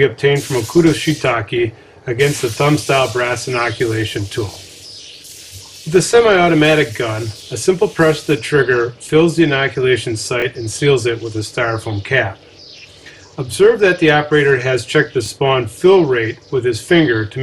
obtained from Okudo Shiitake against the thumb-style brass inoculation tool. With the semi-automatic gun, a simple press of the trigger fills the inoculation site and seals it with a styrofoam cap. Observe that the operator has checked the spawn fill rate with his finger to